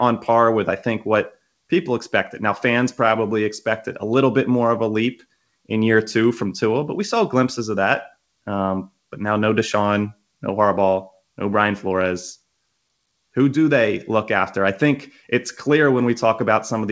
on par with I think what people expected. Now fans probably expected a little bit more of a leap in year two from Tua, but we saw glimpses of that. Um, but now no Deshaun, no Harbaugh, no Brian Flores. Who do they look after? I think it's clear when we talk about some of